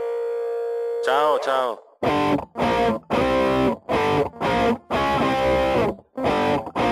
Ciao, ciao.